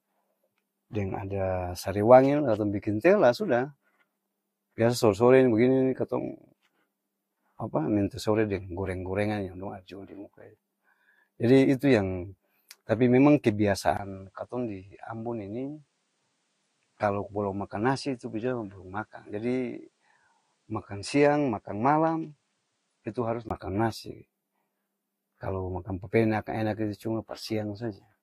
deng ada sariwangi la katong biking teh la sudah biasa sore-sore ni bagini ni katong apa? Minong teh sore deng goreng-gorengan yang dong ada jual di muka itu jadi, itu yang tapi memang kebiasaan katong di ambon ini, kalo balong makang nasi tu pi dia balong makang, jadi makang siang, makang malam, itu harus makang nasi, kalo makang papeda ni akang enak itu cuma par siang saja.